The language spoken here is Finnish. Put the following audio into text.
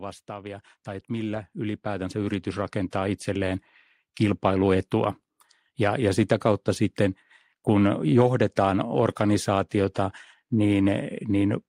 vastaavia, tai että millä ylipäätänsä yritys rakentaa itselleen kilpailuetua. Ja, ja sitä kautta sitten, kun johdetaan organisaatiota, niin, niin